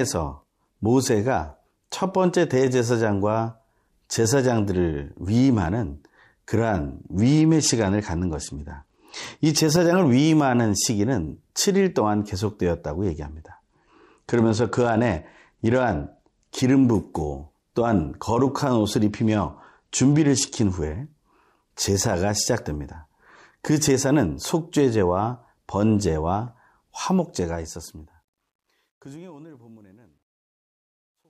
모세가 첫 번째 대제사장과 제사장들을 위임하는 그러한 위임의 시간을 갖는 것입니다. 이 제사장을 위임하는 시기는 7일 동안 계속되었다고 얘기합니다. 그러면서 그 안에 이러한 기름 붓고 또한 거룩한 옷을 입히며 준비를 시킨 후에 제사가 시작됩니다. 그 제사는 속죄제와 번제와 화목제가 있었습니다. 그 중에 오늘 본문에는